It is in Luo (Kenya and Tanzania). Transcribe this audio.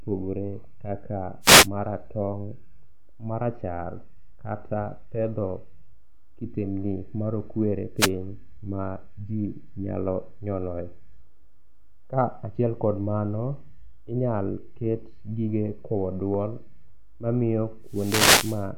opogore kaka maratong', marachar kata pedho kitendni marokwere piny ma ji nyalo nyoloe. Kaachiel kod mano, inyal ket gige kowo duok mamiyo kuonde